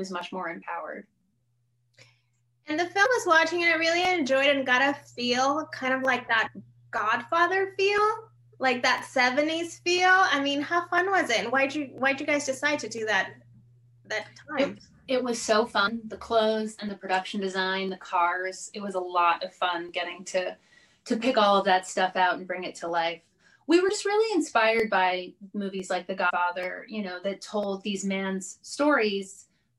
was much more empowered was watching it, I really enjoyed and got a feel kind of like that Godfather feel, like that 70s feel. I mean, how fun was it? And why'd you why'd you guys decide to do that that time? It, it was so fun. The clothes and the production design, the cars. It was a lot of fun getting to to pick all of that stuff out and bring it to life. We were just really inspired by movies like The Godfather, you know, that told these man's stories,